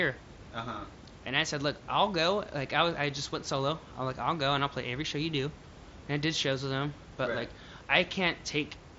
year. Uh huh. And I said, look, I'll go. Like I was, I just went solo. I'm like, I'll go and I'll play every show you do. And I did shows with them. but right. like I can't take,